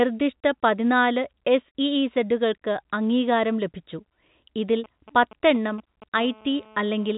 നിർദ്ദിഷ്ട പതിനാല് എസ്ഇഇസഡുകൾക്ക് അംഗീകാരം ലഭിച്ചു, ഇതിൽ പത്ത് എണ്ണം ഐടി അല്ലെങ്കിൽ